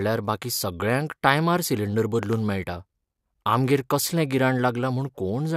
बाकी सगळ्यांक टायमार सिलींडर बदलून मेळटा, आमगेर कसलें गिराण लागलां म्हूण कोण